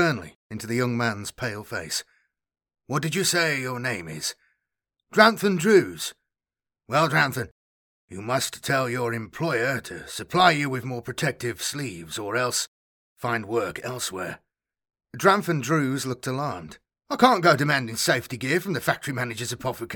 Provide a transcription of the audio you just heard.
sternly into the young man's pale face. What did you say your name is? Grantham Drews. Well, Dranford, you must tell your employer to supply you with more protective sleeves, or else find work elsewhere. Dranford Drews looked alarmed. I can't go demanding safety gear from the factory manager's apothecary.